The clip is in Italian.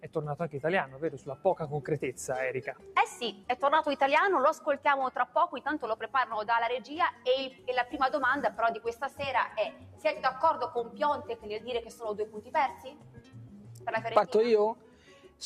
è tornato anche italiano, vero? Sulla poca concretezza, Erika. Eh sì, è tornato italiano, lo ascoltiamo tra poco, intanto lo preparano dalla regia e, il, e la prima domanda però di questa sera è siete d'accordo con Piontek nel dire che sono due punti persi? Per la Fiorentina? Fatto io?